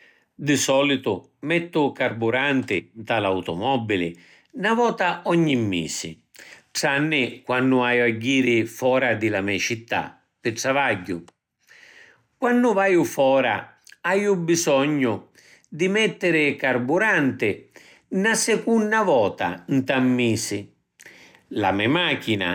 Di solitu mettu carburanti nta l’automobili na vota ogni misi tranni quannu aju a jiri fora di la me citta pi travagghiu. Quannu vaiu fora aju bisognu di mettiri carburanti na secunna vota na ‘n misi. La me machina